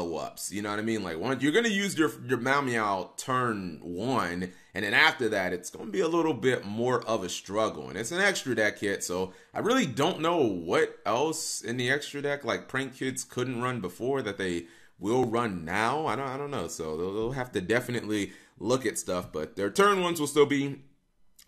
You know what I mean? Like one, you're gonna use your your Meow Meow turn one and then after that, it's going to be a little bit more of a struggle. And it's an extra deck hit, so I really don't know what else in the extra deck like Prank Kids couldn't run before that they will run now. I don't, I don't know. So they'll, they'll have to definitely look at stuff, but their turn ones will still be